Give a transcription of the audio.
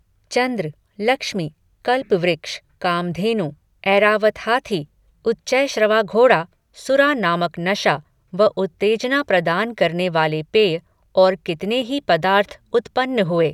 चंद्र, लक्ष्मी, कल्पवृक्ष, कामधेनु, ऐरावत हाथी, उच्चैश्रवा घोड़ा, सुरा नामक नशा, व उत्तेजना प्रदान करने वाले पेय, और कितने ही पदार्थ उत्पन्न हुए